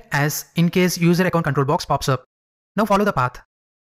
as in case user account control box pops up. Now follow the path.